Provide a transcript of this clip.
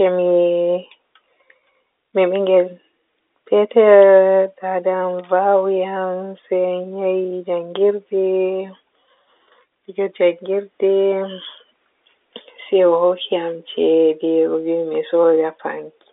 mii-mi ɓingel petel daada am vawii am se en yahi njanngirde, diga njanngirde se o hokki am ceede o vi mi sooda panke